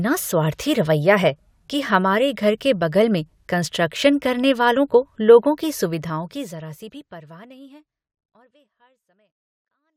स्वार्थी रवैया है कि हमारे घर के बगल में कंस्ट्रक्शन करने वालों को लोगों की सुविधाओं की जरा सी भी परवाह नहीं है और वे हर समय